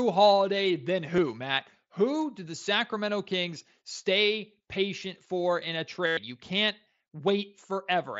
Holiday, then who, Matt? Who do the Sacramento Kings stay patient for in a trade? You can't wait forever.